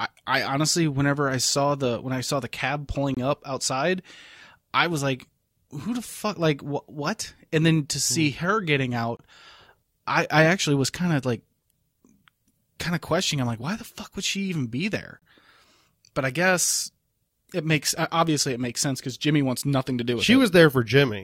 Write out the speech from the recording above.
I, I honestly, whenever I saw the when I saw the cab pulling up outside, I was like, "Who the fuck? Like wh- what?" And then to see hmm. her getting out, I I actually was kind of like, kind of questioning. I'm like, "Why the fuck would she even be there?" But I guess it makes obviously it makes sense because Jimmy wants nothing to do with She it. was there for Jimmy.